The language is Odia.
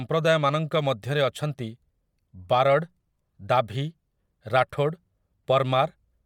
ସଂପ୍ରଦାୟମାନଙ୍କ ମଧ୍ୟରେ ଅଛନ୍ତି ବାରଡ୍, ଦାଭି, ରାଠୋଡ଼୍, ପର୍ମାର୍,